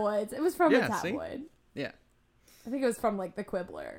tabloids. It was from yeah, a tabloid. See? Yeah. I think it was from like the Quibbler